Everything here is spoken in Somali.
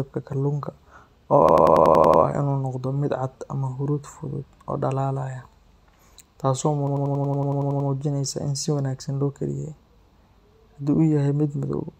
midabka kalluunka, oo ah inuu noqdo mid cad ama huruud fudud oo dhalaalaya, taasoo muujinaysa in si wanaagsan loo kariyey. Haddii uu yahay mid madow,